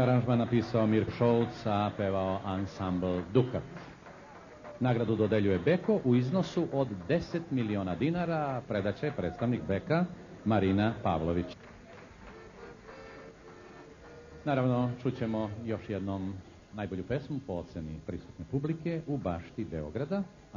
aranžman napisao Mirko Šolc, a pevao ansambl Dukat. Nagradu dodeljuje Beko u iznosu od 10 miliona dinara, predaće predstavnik Beka Marina Pavlović. Naravno, čućemo još jednom Najbolju pesmu po oceni prisutne publike u bašti Beograda,